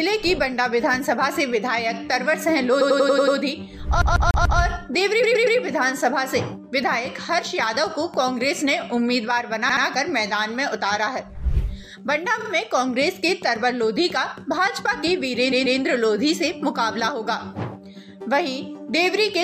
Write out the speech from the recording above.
जिले की बंडा विधानसभा से विधायक तरवर सिंह लोधी और देवरी विधानसभा से विधायक हर्ष यादव को कांग्रेस ने उम्मीदवार बनाकर मैदान में उतारा है बंडा में कांग्रेस के तरवर लोधी का भाजपा के वीरेंद्र लोधी से मुकाबला होगा वहीं देवरी के